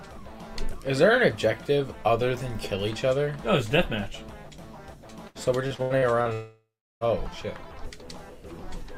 Is there an objective other than kill each other? No, it's deathmatch. So we're just running around Oh, shit.